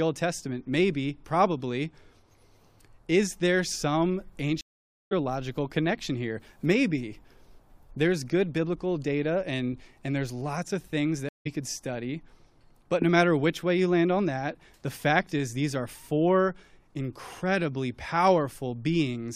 Old Testament? Maybe, probably. Is there some ancient astrological connection here? Maybe. There's good biblical data and, and there's lots of things that we could study. But no matter which way you land on that, the fact is these are four incredibly powerful beings